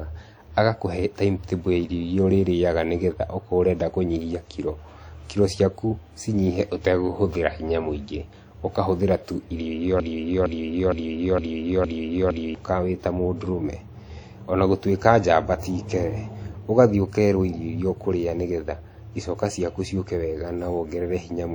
agakũhe timetable ya irio iria ũrirĩaga nĩgetha okorwo ũrenda kũnyihia kiro, kiro ciaku cinyihe ũtegũhũthĩra hinya mũingĩ. Ũkahũthĩra tu irio iria icoka wĩ ta mũndũrũme, o na gũtuĩka njamba ti ikere, ũgathiĩ ũkeerwo irio iria ũkũrĩa nĩgetha icoka ciaku ciũke wega na wongerere hinya